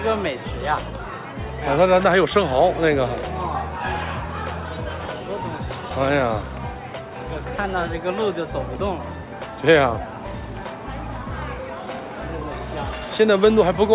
个美食呀！哎，那那还有生蚝那个。好多东西。哎呀，这个看到这个路就走不动了。对呀。现在温度还不够，